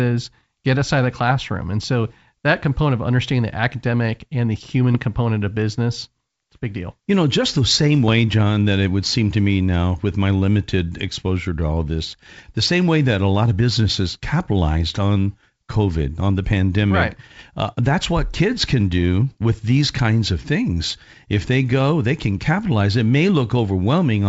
get outside of the classroom. And so that component of understanding the academic and the human component of business, it's a big deal. You know, just the same way, John, that it would seem to me now with my limited exposure to all this, the same way that a lot of businesses capitalized on COVID, on the pandemic. Right. Uh, that's what kids can do with these kinds of things. If they go, they can capitalize. It may look overwhelming